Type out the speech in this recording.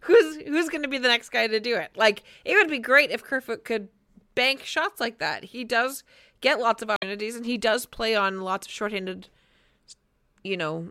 who's who's going to be the next guy to do it? Like it would be great if Kerfoot could bank shots like that. He does get lots of opportunities and he does play on lots of shorthanded you know